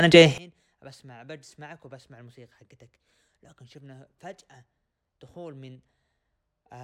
انا جاي الحين بسمع بجلس معك وبسمع الموسيقى حقتك لكن شفنا فجاه دخول من آه،